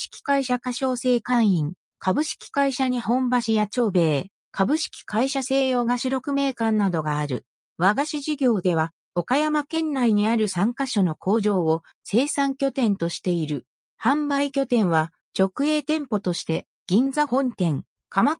式会社歌唱生会員、株式会社日本橋屋長兵衛、株式会社西洋菓子6名館などがある。和菓子事業では、岡山県内にある3カ所の工場を生産拠点としている。販売拠点は、直営店舗として、銀座本店、鎌